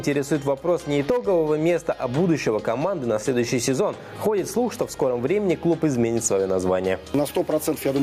интересует вопрос не итогового места, а будущего команды на следующий сезон. Ходит слух, что в скором времени клуб изменит свое название. На 100% я думаю,